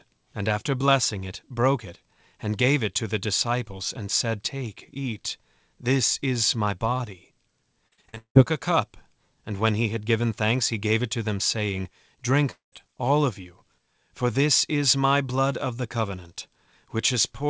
and after blessing it, broke it, and gave it to the disciples, and said, Take, eat, this is my body. And he took a cup, and when he had given thanks, he gave it to them, saying, Drink all of you, for this is my blood of the covenant, which is poured